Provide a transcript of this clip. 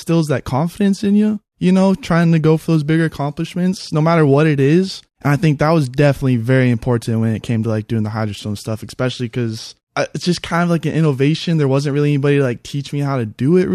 instills that confidence in you, you know, trying to go for those bigger accomplishments, no matter what it is. And I think that was definitely very important when it came to like doing the hydrastone stuff, especially because it's just kind of like an innovation. There wasn't really anybody to like teach me how to do it